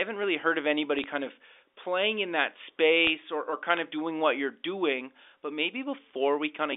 haven't really heard of anybody kind of playing in that space or, or kind of doing what you're doing. But maybe before we kind